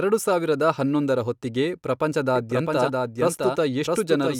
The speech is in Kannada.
ಎರಡು ಸಾವಿರದ ಹನ್ನೊಂದರ ಹೊತ್ತಿಗೆ, ಪ್ರಪಂಚದಾದ್ಯಂತ ಪ್ರಸ್ತುತ ಎಷ್ಟು ಜನರು